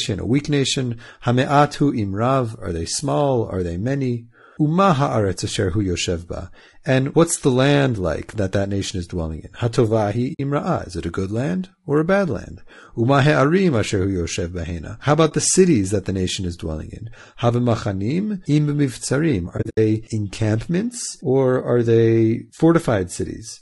nation, a weak nation? Hame'atu imrav. Are they small? Are they many? Uma ha'aretz asher hu yoshev ba. And what's the land like that that nation is dwelling in? Hatovahi imra'a. Is it a good land or a bad land? Uma arim asher hu yoshev bahena. How about the cities that the nation is dwelling in? Habemachanim im mivtsarim. Are they encampments or are they fortified cities?